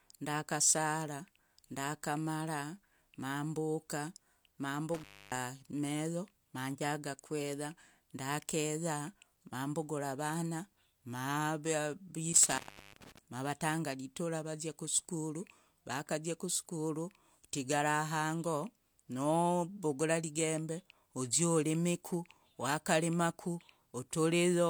ndakasara ndakamara mambuka mambugura ameyo njaga kweya. ndakeya mambugura avana avisava. mavatanga ritura vazia kuskuru vakazia kuskuru utigara hango nuvugura rigembe uzyu urimiku. wakamaraku uturiyo